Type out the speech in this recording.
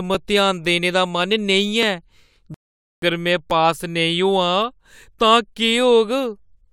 मतेहान देने दा मन नेईं ऐ। जेकर में पास नेईं होआ तां केह् होग?